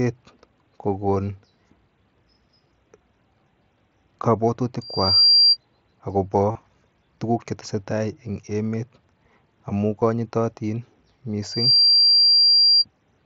kokon kapwotutik kwach akopo tukuk chetesetai eng emet amu konyitotin mising